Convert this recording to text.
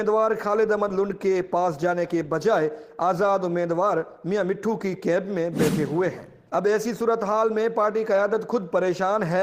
उम्मीदवार खालिद अहमद लुंड के पास जाने के बजाय आज़ाद उम्मीदवार मियाँ मिट्टू की कैब में बैठे हुए हैं अब ऐसी सूरत हाल में पार्टी क़्यादत खुद परेशान है